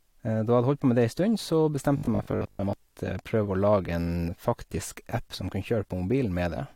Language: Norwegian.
Da jeg hadde holdt på med det ei stund, så bestemte jeg meg for at jeg måtte prøve å lage en faktisk app som kan kjøre på mobilen med det.